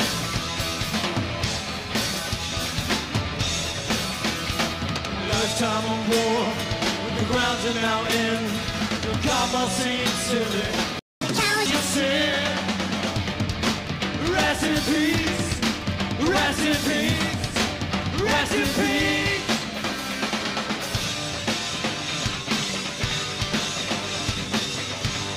Time of war When the ground is are now in the karma seems silly The cowards you sin Rest in peace Rest in peace Rest in peace